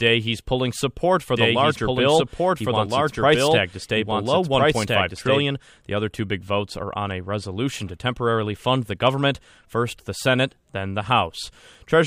He's pulling support for the larger bill. He wants its price tag to stay below 1.5 trillion. The other two big votes are on a resolution to temporarily fund the government, first the Senate, then the House.